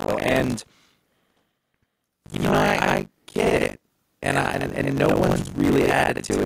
and you know, I, I get it and I, and and no one's really added to it.